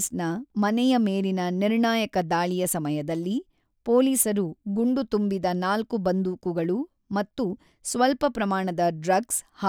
ಮನೆಯ ಮೇಲಿನ ನಿರ್ಣಾಯಕ ದಾಳಿಯ ಸಮಯದಲ್ಲಿ, ಪೋಲೀಸರು ಗುಂಡುತುಂಬಿದ ನಾಲ್ಕು ಬಂದೂಕುಗಳು ಮತ್ತು ಸ್ವಲ್ಪ ಪ್ರಮಾಣದ ಡ್ರಗ್ಸ್